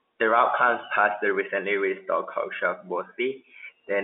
The route climbs past the recently restored Culsharg bothy